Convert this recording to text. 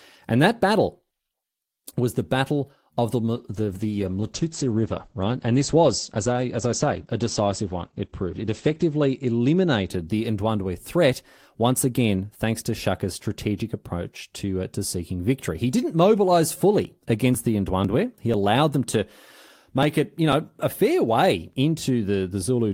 and that battle was the battle of the the, the um, Mhlatuze River, right? And this was, as I as I say, a decisive one. It proved it effectively eliminated the Ndwandwe threat once again, thanks to Shaka's strategic approach to uh, to seeking victory. He didn't mobilize fully against the Ndwandwe. He allowed them to make it, you know, a fair way into the the Zulu